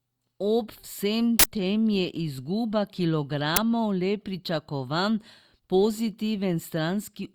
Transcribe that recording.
Ob vsem tem je izguba kilogramov le pričakovan pozitiven stranski